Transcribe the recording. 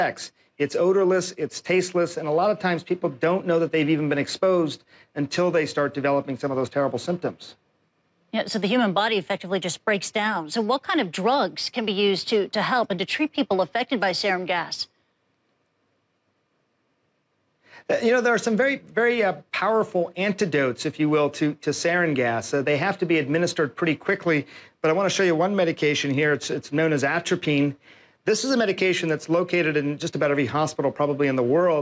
effects. It's odorless, it's tasteless, and a lot of times people don't know that they've even been exposed until they start developing some of those terrible symptoms. Yeah, so the human body effectively just breaks down. So what kind of drugs can be used to, to help and to treat people affected by sarin gas? Uh, you know, there are some very, very uh, powerful antidotes, if you will, to, to sarin gas. Uh, they have to be administered pretty quickly, but I want to show you one medication here. It's, it's known as atropine. This is a medication that's located in just about every hospital probably in the world.